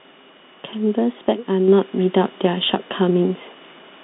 Canvas bags are not without their shortcomings